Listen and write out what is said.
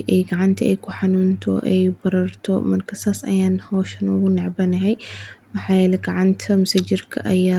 ee gacanta ku xanunto, sas ayan howshan u necbahay, jirka aya